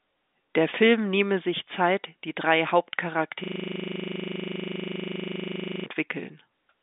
Der Film nehme sich Zeit, die drei Hauptcharaktere entwickeln.